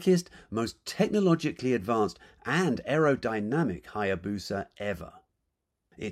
most technologically advanced, and aerodynamic Hayabusa ever. Its